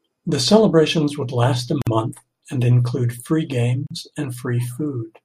The celebrations would last a month and include free games and free food.